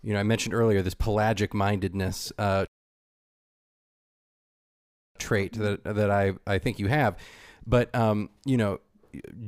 you know, I mentioned earlier this pelagic mindedness uh, trait that that I I think you have, but um, you know,